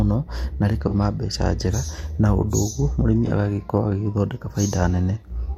mũno, na rĩkauma mbeca njega. Na ũndũ ũguo mũrĩmi agagĩkorwo agĩthondeka bainda nene.